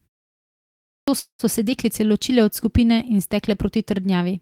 Nato so se deklice ločile od skupine in stekle proti trdnjavi.